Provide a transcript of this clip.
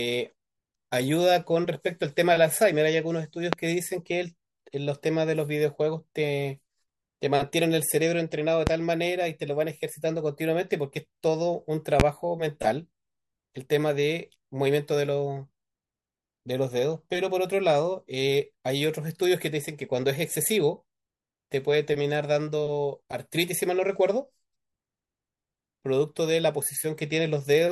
eh, Ayuda con respecto al tema del Alzheimer. Hay algunos estudios que dicen que el- en los temas de los videojuegos te, te mantienen el cerebro entrenado de tal manera y te lo van ejercitando continuamente porque es todo un trabajo mental, el tema de movimiento de, los de los dedos. Pero por otro lado, eh, hay otros estudios que te dicen que cuando es excesivo, te puede terminar dando artritis, si mal no recuerdo, producto de la posición que tienen los dedos